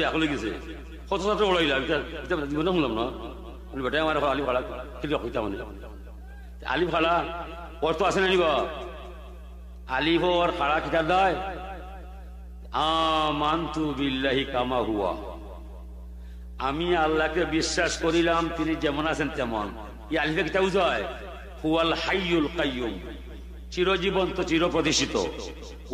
এখন গেছে কত ছাত্র ওড়াইলাম জীবনে শুনলাম না বেটাই আমার আলিফ খাড়া খেলে কইতা মানে আলিফ খাড়া অর্থ আছে না নিবা আলিফ ওর খাড়া খিতা দেয় আমান্তু বিল্লাহি কামা হুয়া আমি আল্লাহকে বিশ্বাস করিলাম তিনি যেমন আছেন তেমন ই আলিফে কিতাব বুঝায় হুয়াল হাইয়ুল কাইয়ুম চিরজীবন্ত প্রতিষ্ঠিত